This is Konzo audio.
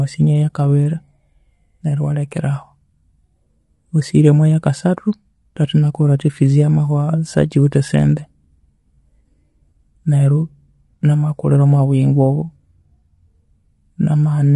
senior eyakabiri neryu ewalhekera aho ewasasighirya omwa ya kasuthu thatha anakubwira athi e fees yamahwa sakiwithe esente neru namakulhira omwa buyingo obo namaghana